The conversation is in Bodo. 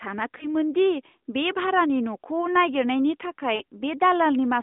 सानाखैमोन दि बे भारानि न'खौ नागिरनायनि थाखाय बे दालालनि